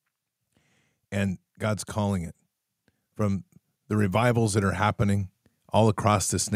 And God's calling it from the revivals that are happening all across this